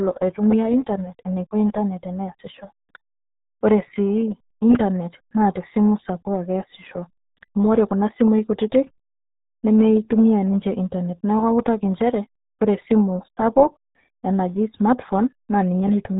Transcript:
aitumia Internet, enaiko Internet teneesisho. Ore sii Internet, naa tesimu sapuk ake easisho. Amu ore kuna simui kutitik, nemeitumia ninche Internet. Neeku autaki njere, ore esimu sapuk, enaji smartphone, naa ninye naitumia